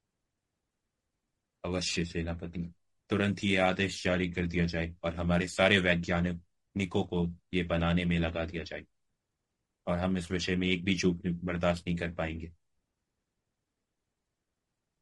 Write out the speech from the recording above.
अवश्य सेनापति तुरंत ये आदेश जारी कर दिया जाए और हमारे सारे वैज्ञानिकों को ये बनाने में लगा दिया जाए और हम इस विषय में एक भी चूक बर्दाश्त नहीं कर पाएंगे